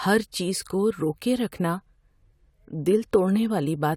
ہر چیز کو روکے رکھنا دل توڑنے والی بات